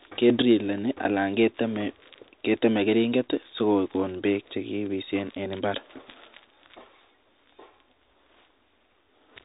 kedrileni anan keteme keringet asi kogon beek che kebisen en mbar.